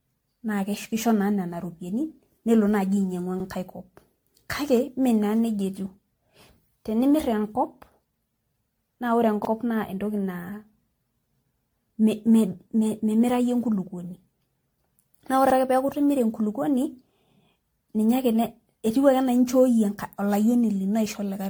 naa kisho naa nena ropyiani nelo naa ainying'u enkae kop. kake mme naa nejia etiu, tenimr enkop naa ore enkop naa entoki naa memirayu enkulupuoni, naa ore ake peku itimira enkuluponi etiu ake anaa inchooyie olayioni li no asih likae